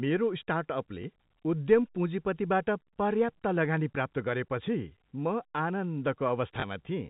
मेरो स्टार्टअपले उद्यम पुँजीपतिबाट पर्याप्त लगानी प्राप्त गरेपछि म आनन्दको अवस्थामा थिएँ।